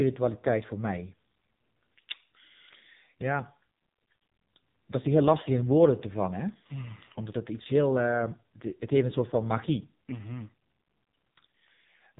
spiritualiteit voor mij. Ja, dat is natuurlijk heel lastig in woorden te vangen, hè? Hmm. omdat het iets heel. Eh, het heeft een soort van magie. Mm-hmm.